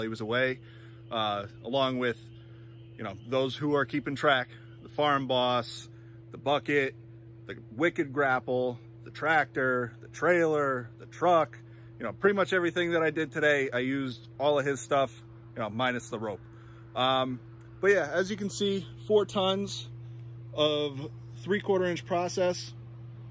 he was away, uh, along with, you know, those who are keeping track, the farm boss, the bucket, the wicked grapple, the tractor, the trailer, the truck, you know, pretty much everything that I did today, I used all of his stuff, you know, minus the rope. Um, but yeah, as you can see, four tons of three quarter inch process,